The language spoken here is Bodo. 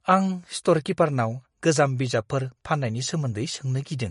आं स्ट'र किपारनाव गोजाम बिजाबफोर फान्नायनि सोमोन्दै सोंनो गिदों।